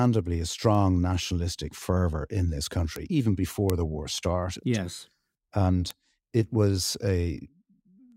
a strong nationalistic fervor in this country even before the war started. Yes, and it was a